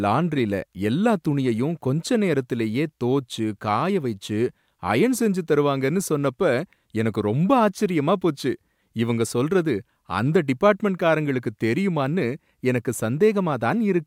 லாண்டரில எல்லா துணியையும் கொஞ்ச நேரத்துலையே தோச்சு காய வைச்சு அயர்ன் செஞ்சு தருவாங்கன்னு சொன்னப்ப எனக்கு ரொம்ப ஆச்சரியமா போச்சு, இவங்க சொல்றது அந்த டிபார்ட்மென்ட்காரங்களுக்கு தெரியுமான்னு எனக்கு சந்தேகமா தான்